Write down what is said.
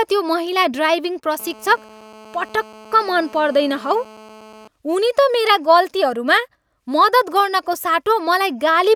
त्यो महिला ड्राइभिङ प्रशिक्षक पटक्क मन पर्दैन हौ। उनी त मेरा गल्तीहरूमा मद्दत गर्नको साटो मलाई गाली